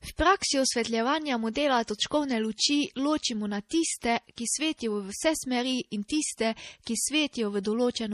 V praksi osvetljevanja modela točkovne luči ločimo na tiste, ki svetijo v vse smeri, in tiste, ki svetijo v določeno